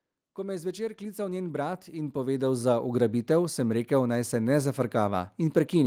Ko me je zvečer klical njen brat in povedal za ugrabitev, sem rekel, naj se ne zafrkava, in prekinil.